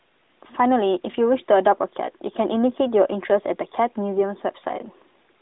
finally if you wish to adopt A cat you can indicate your interest at the cat museum's website